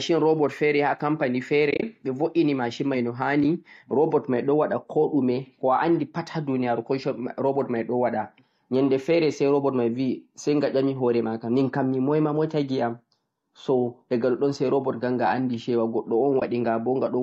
machine robot feere ha kampani feere ɓe bo'iini machine may no ha'ni, robot may ɗo waɗa koɗume, ko anndi pat ha duuniyaaru robot may ɗo waɗa, nyannde feere say robot bi say nga ƴami hoore ma ga, min kam mi moy ma?, moy tagi yam?, so diga ɗoɗɗon say robot gan nga anndi shewa goɗɗo un ga waɗi ga bo nga